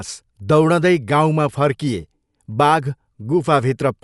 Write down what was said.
दौडँदै गाउँमा फर्किए। बाघ गुफाभित्र